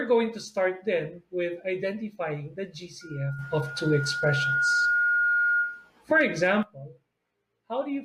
going to start then with identifying the GCF of two expressions. For example, how do you